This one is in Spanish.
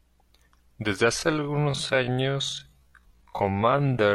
Desde hace algunos años "Commander"